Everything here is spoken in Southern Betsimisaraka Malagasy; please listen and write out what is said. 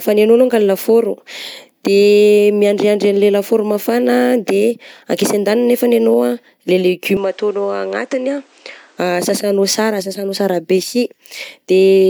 afanainao longany ny lafaoro, de mihandriahandry anle lafaoro mafagna de akesy andaniny nefa nenao ah le legume ataonao anatiny ah sasanao sara, sasanao sara be sy, de